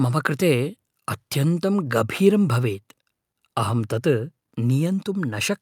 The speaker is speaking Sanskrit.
मम कृते अत्यन्तं गभीरं भवेत् । अहं तत् नियन्तुं न